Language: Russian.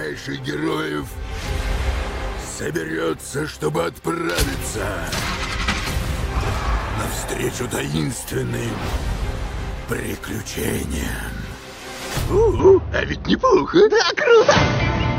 величайших героев соберется, чтобы отправиться навстречу таинственным приключениям. У, -у а ведь неплохо. Да, круто!